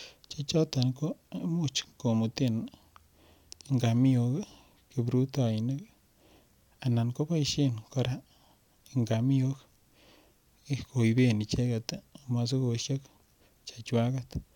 che choton ko imuch komuten ingamiok kiprutoinik anan koboishen kora ingamiok koben icheket mosikoshek chechwaket,